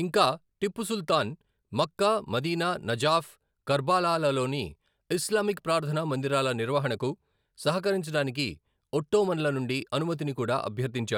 ఇంకా, Tipu Sultan Mecca, Medina, Najaf, కర్బాలాలలోని Islamic ప్రార్థనా మందిరాల నిర్వహణకు సహకరించడానికి ఒట్టోమన్ల నుండి అనుమతిని కూడా అభ్యర్థించాడు.